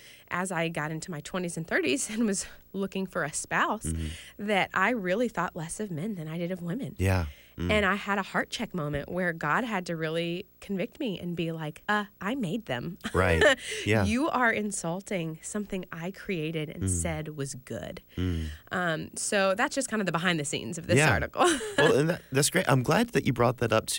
as I got into my 20s and 30s and was looking for a spouse, that I really thought less of men than I did of women. Yeah. Mm. And I had a heart check moment where God had to really convict me and be like, uh, I made them. Right. Yeah. you are insulting something I created created and mm. said was good. Mm. Um, so that's just kind of the behind the scenes of this yeah. article. well, and that, that's great. I'm glad that you brought that up too,